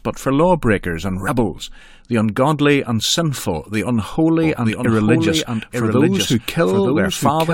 but for lawbreakers and rebels, the ungodly and sinful, the unholy and irreligious, for those who kill their fathers